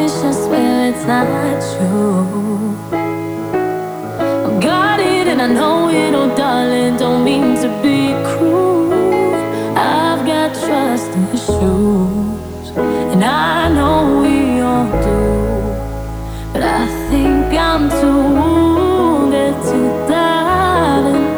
I swear it's not you. I got it and I know it, oh darling, don't mean to be cruel.